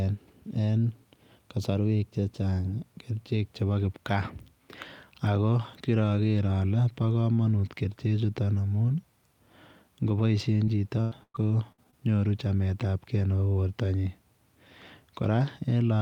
en kasorwek che chang kerchek chebo kipkaa ako kira ger ale po komonut kerchek chuton amun ngeboishen chito konyoru chamet ap kee nebo borto nyii kora eng